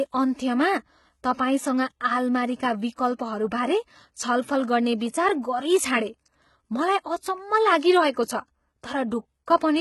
अन्त्यमा तपाईँसँग आलमारीका विकल्पहरूबारे छलफल गर्ने विचार गरिछाडेँ। मलाई अचम्म लागिरहेको छ। तर ढुक्क पनि